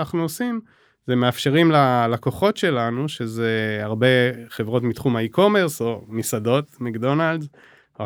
שאנחנו עושים, זה מאפשרים ללקוחות שלנו, שזה הרבה חברות מתחום האי-קומרס, או מסעדות, מקדונלדס, או